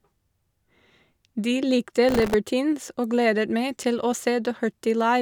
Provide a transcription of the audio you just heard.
De likte Libertines og gledet meg til å se Doherty